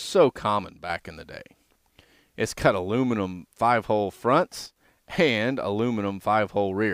so common back in the day. It's got aluminum five hole fronts and aluminum five hole